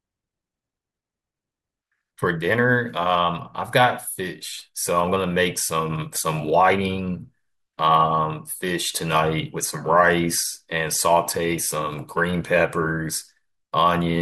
For dinner, um, I've got fish, so I'm gonna make some some whiting um fish tonight with some rice and saute some green peppers,